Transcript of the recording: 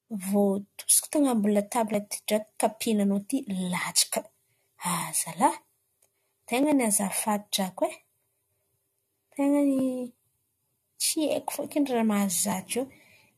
Vôtosiky tan̈abon'ny latabl ity drako kapilanao ity latsaka, azalahy! Ten̈a ny azafady drako e, ten̈a ny tsy haiko fekiny ràha mahazo izaho teo,